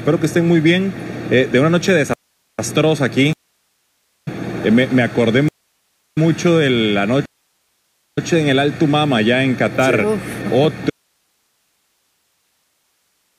Espero que estén muy bien. Eh, de una noche desastrosa aquí. Eh, me, acordé mucho de la noche en el Alto Mama, ya en Qatar. Otro